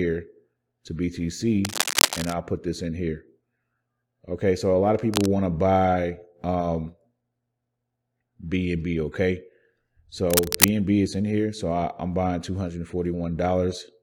here to BTC and I'll put this in here. Okay. So a lot of people want to buy, um, BNB. Okay. So BNB is in here. So I, I'm buying $241